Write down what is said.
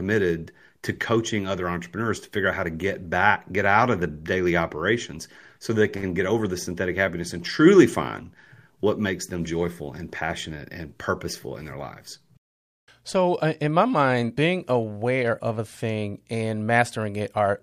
committed to coaching other entrepreneurs to figure out how to get back, get out of the daily operations so they can get over the synthetic happiness and truly find what makes them joyful and passionate and purposeful in their lives. So, uh, in my mind, being aware of a thing and mastering it are